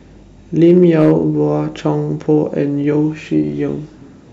Lim Yau Boey Chuan Poh and Yeo Shih Yun